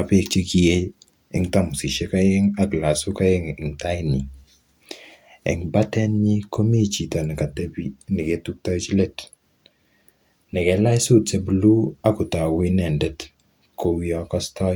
beek chegiyee en tamosisyeek oeng ak lasuuk oeng en tainyiin, en batenyiin komii chito negatobi negaituktechi leeet negailaach suut che buluu ak kotoguu inendeet kouyoon kostooi